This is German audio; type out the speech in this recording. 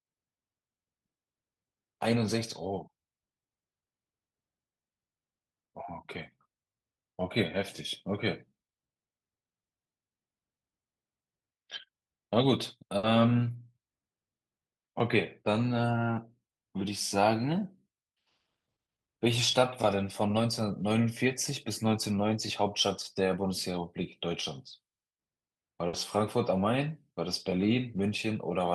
61. Oh, okay. Okay, heftig. Okay. Na gut. Ähm, okay, dann äh, würde ich sagen. Welche Stadt war denn von 1949 bis 1990 Hauptstadt der Bundesrepublik Deutschland? War das Frankfurt am Main? War das Berlin, München oder war